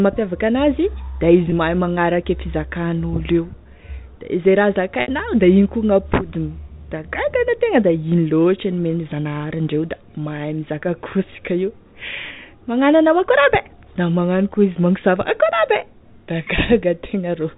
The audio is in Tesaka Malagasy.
mampiavaka an'azy da izy mahay magnaraky e fizakan'olo io da ze raha zakainao da igny koa gn'apodiny, da gaga ane tegna da ino lotry e nomene zanahary andreo da mahay mizaka ako asika io, magnao hoe akory aby e da magnano koa izy magnosafa akory aby e da gaga antegna rô.